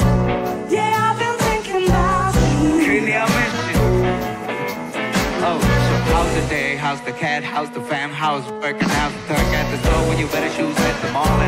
How's the cat? How's the fam? How's working? How's turk at the store? When you wear shoes at the mall and